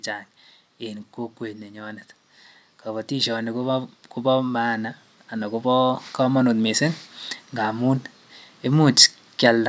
chechang en kokwet nenyonet, kobotishoni kobo maana anan kobo komonut mising ng'amun imuch kialda